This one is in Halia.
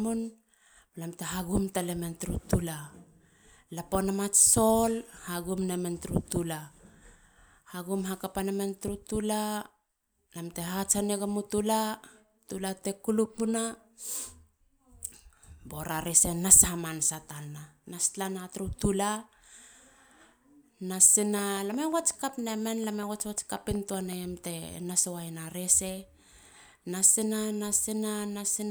ramun ba lamte hagum talemen turu tula. lapo nem ats sol hagum nemen turu tula. hagum hakopa nemen turu tula. lam te hats hanigemu tula. tula te kulupuna. bora. rese nas hamanasa talana. nas talana turu tula. nasina. lam e wats kap nemen. lam e wats. wats kapintua neiem te nas wena rese. nasina. nasina. nasina.